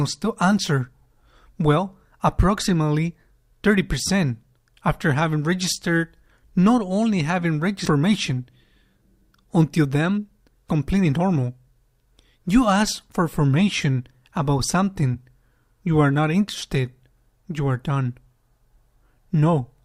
to answer. Well, approximately 30% after having registered, not only having registered information. Until then, completely normal. You ask for information about something. You are not interested. You are done. No.